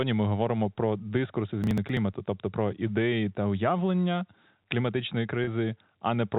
ми говоримо про дискурси зміни клімату, тобто про ідеї та уявлення кліматичної кризи, а не про